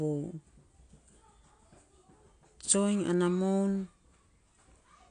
vou, tsoiny ana moun